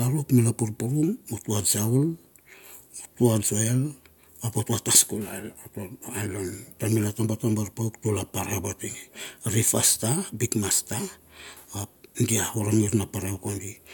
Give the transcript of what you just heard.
karkaruk mila purpurum utua jaul utua joel ap utua taskul island. Tar mila tabatabar pauk ura parau atinge rifastar bigmaster ap dia ura ngir na parau kondi